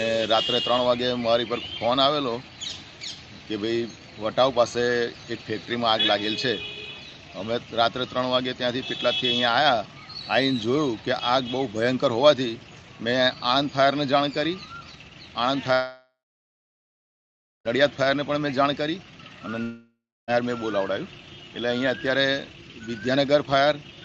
રાત્રે ત્રણ વાગે મારી પર ફોન આવેલો કે ભાઈ વટાવ પાસે એક ફેક્ટરીમાં આગ લાગેલ છે અમે રાત્રે ત્રણ વાગે ત્યાંથી પેટલાદથી અહીંયા આવ્યા આવીને જોયું કે આગ બહુ ભયંકર હોવાથી મેં આણંદ ફાયરને જાણ કરી આણંદ નડિયાદ ફાયરને પણ મેં જાણ કરી અને ફાયર મેં બોલાવડાયું એટલે અહીંયા અત્યારે વિદ્યાનગર ફાયર